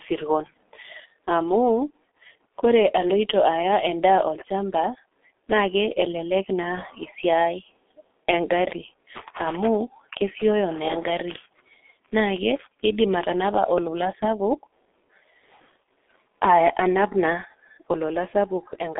osirkon amu, ore aloito aya endaa olchamba naake elelek esiai naa engari amu kesioyo naa engari. Naake eidim atanapa olola sapuk, anap naa olola sapuk